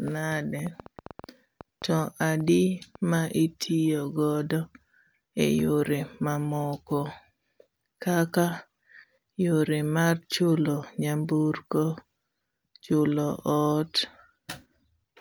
nade. To adi ma itiyo godo e yore mamoko. Kaka yore mag chulo nyamburko, chulo ot